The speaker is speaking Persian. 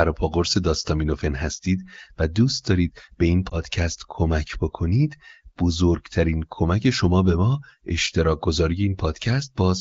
پراپاگورس داستامینوفن هستید و دوست دارید به این پادکست کمک بکنید بزرگترین کمک شما به ما اشتراک گذاری این پادکست با